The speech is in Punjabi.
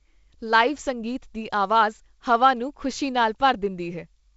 ਲਾਈਵ ਸੰਗੀਤ ਦੀ ਆਵਾਜ਼ ਹਵਾ ਨੂੰ ਖ਼ੁਸ਼ੀ ਨਾਲ ਭਰ ਦਿੰਦੀ ਹੈ।